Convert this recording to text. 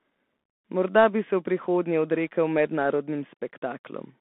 Morda bi se v prihodnje odrekel mednarodnim spektaklom.